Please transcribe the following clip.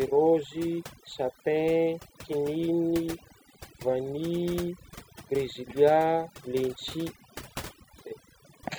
rose, sapin, kinigny, voanio grezilia, lentisy, zay.